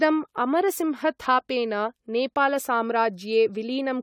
इदम् अमरसिंहथापेन नेपालसाम्राज्ये विलीनं